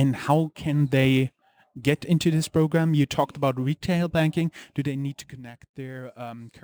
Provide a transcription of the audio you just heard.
And how can they get into this program? You talked about retail banking. Do they need to connect their um, current